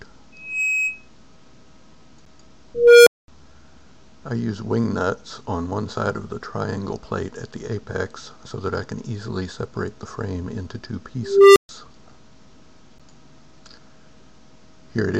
I use wing nuts on one side of the triangle plate at the apex so that I can easily separate the frame into two pieces. Here it